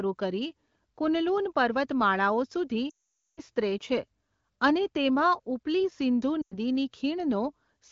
શરૂ કરી કુનલુન પર્વતમાળાઓ સુધી વિસ્તરે છે અને તેમાં ઉપલી સિંધુ નદીની ખીણનો